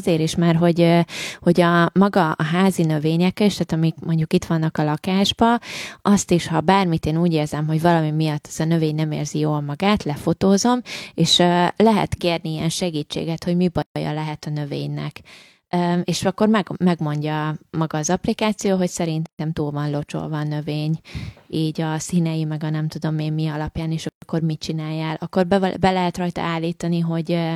azért is, mert hogy, hogy a maga a házi növények is, tehát amik mondjuk itt vannak a lakásba, azt is, ha bármit én úgy érzem, hogy valami miatt az a növény nem érzi jól magát, lefotózom, és lehet kérni ilyen segítséget, hogy mi baja lehet a növénynek és akkor meg, megmondja maga az applikáció, hogy szerintem túl van locsolva a növény, így a színei, meg a nem tudom én mi alapján, és akkor mit csináljál. Akkor be, be lehet rajta állítani, hogy